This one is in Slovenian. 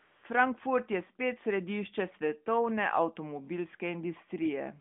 Frankfurt je spet središče svetovne avtomobilske industrije.